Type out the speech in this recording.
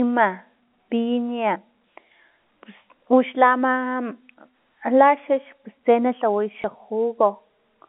lima, piña, pus uxla amam laxux pus tse na lhaway xa jugo,